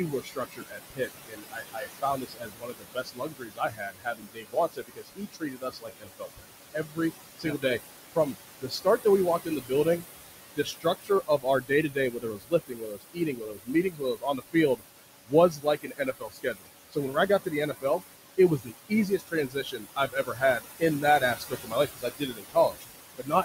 were structured at Pitt, and I, I found this as one of the best luxuries I had having Dave Wannstedt because he treated us like NFL players every single yeah. day. From the start that we walked in the building – the structure of our day to day, whether it was lifting, whether it was eating, whether it was meetings, whether it was on the field, was like an NFL schedule. So when I got to the NFL, it was the easiest transition I've ever had in that aspect of my life because I did it in college. But not